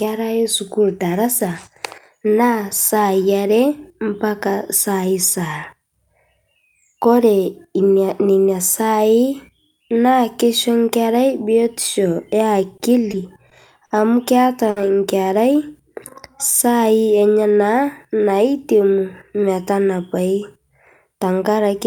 nkera esukuul darasa naa saai aree mpaka saai saal, kore nenia saai naa keisho nkerai biotisho ee akili amu keataa nkerai saai enyanaa naitemuu metanapai, tankarakee